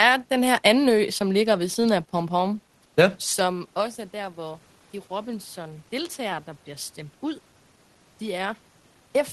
er den her anden ø, som ligger ved siden af Pom Pom, ja. som også er der, hvor de Robinson-deltagere, der bliver stemt ud, de er efter